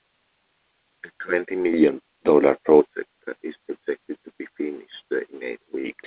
The twenty million dollar project is projected to be finished in eight weeks.